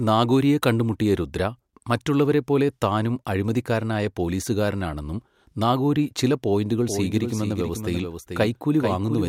നാഗോരിയെ കണ്ടുമുട്ടിയ രുദ്ര, മറ്റുള്ളവരെപ്പോലെ താനും അഴിമതിക്കാരനായ പോലീസുകാരനാണെന്നും നാഗോറി ചില പോയിന്റുകൾ സ്വീകരിക്കുമെന്ന വ്യവസ്ഥയിൽ കൈക്കൂലി വാങ്ങുന്നുവെന്നും